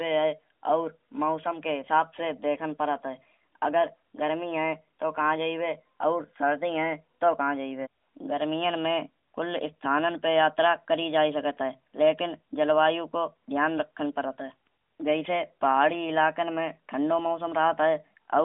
है और मौसम के हिसाब से देखन परत है। अगर गर्मी है तऊ कहां जैबे और सर्दी है तऊ कहां जैबे। गर्मियान में कुल स्थानन पे यात्रा करी जाये सकत है। लेकिन जलवायु को ध्यान रखन परत है। जैसे पहाड़ी इलाकन में ठंडो मौसम रहत है।